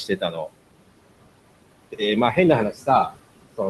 してたの。で、まあ変な話さ、そ